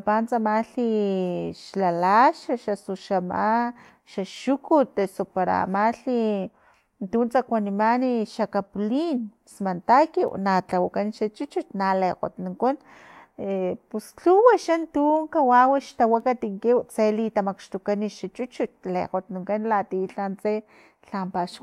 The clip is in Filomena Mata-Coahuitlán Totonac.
wilapalh tsamali xla laxux osu xla ma xa xukut eso para amalhi tutsakuaniman xa kapulin smantakiw na tlawakan xa chuchut na le kgotnunkan e pus lhuwa xa tu kawau xtawakat kiw tse li tamaxtukan xachuchut le kgotnunkan latiya lhantse lhan